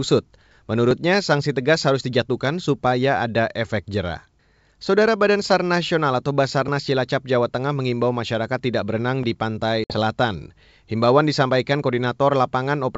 diusut. Menurutnya, sanksi tegas harus dijatuhkan supaya ada efek jerah. Saudara Badan SAR Nasional atau Basarnas Cilacap Jawa Tengah mengimbau masyarakat tidak berenang di pantai selatan. Himbauan disampaikan Koordinator Lapangan